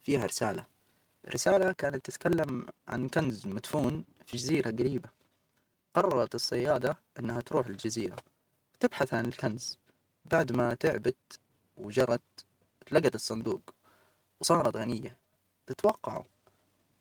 فيها رسالة، الرسالة كانت تتكلم عن كنز مدفون في جزيرة جريبة، قررت الصيادة أنها تروح الجزيرة وتبحث عن الكنز بعد ما تعبت، وجرت. اتلجت الصندوق وصارت غنية، تتوقعوا،